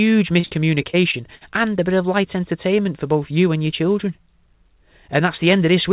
huge miscommunication and a bit of light entertainment for both you and your children. And that's the end of this